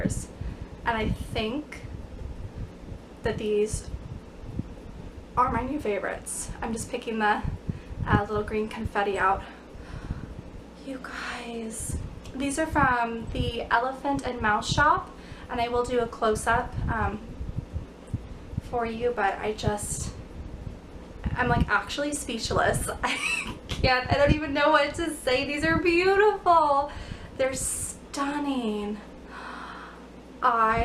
ears. And I think that these are my new favorites. I'm just picking the uh, little green confetti out. You guys, these are from the Elephant and Mouse shop and I will do a close-up um, for you but I just I'm like actually speechless I can't. I don't even know what to say. These are beautiful. They're stunning. I